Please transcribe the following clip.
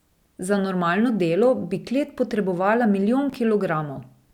Za normalno delo bi klet potrebovala milijon kilogramov.